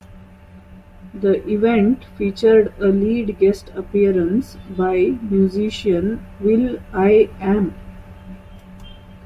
The event featured a lead guest appearance by musician will.i.am.